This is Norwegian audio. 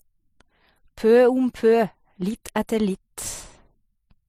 PØ OM PØ - litt etter litt.